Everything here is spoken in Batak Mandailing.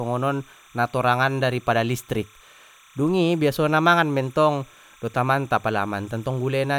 songonon na torangan daripada listrik dungi biasona mangan mentong dot amanta pala amanta tong gulena